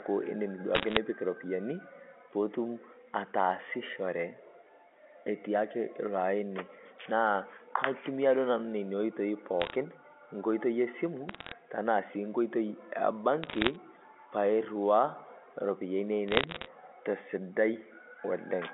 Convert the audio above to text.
indim duakee nipik ropiyani piitum ataasichore etii ake iloo ainii naa kaitumia duo nanuu nenia oitei pookin, nkoitei esimu tanaa sii nkoitei ebanki pairuwaa ropiyani ainen tesidai oleng'.